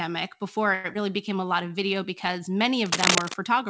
before it really became a lot of video because many of them were